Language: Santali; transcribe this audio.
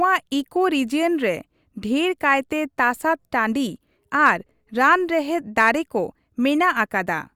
ᱤᱠᱳᱨᱤᱡᱤᱭᱚᱱᱼᱨᱮ ᱰᱷᱮᱨ ᱠᱟᱭᱛᱮ ᱛᱟᱥᱟᱫ ᱴᱟᱺᱰᱤ ᱟᱨ ᱨᱟᱱ ᱨᱮᱦᱮᱫ ᱫᱟᱹᱨᱮ ᱠᱚ ᱢᱮᱱᱟᱜ ᱟᱠᱟᱫᱟ ᱾